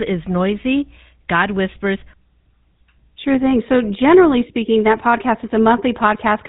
is Noisy. God Whispers. Sure thing. So generally speaking, that podcast, it's a monthly podcast,